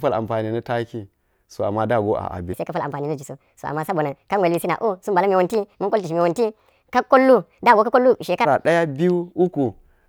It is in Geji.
pa̱l ampani na̱ taki so ama da go a'a bese ka̱ pa̱l ampani na juso so ama sobo na̱ kangwe lusi nakwu suk mbala̱mi wonti yi ma̱n kolti zhimi wonti yi ka kollu da go ka kollu shekara daya, biyu uku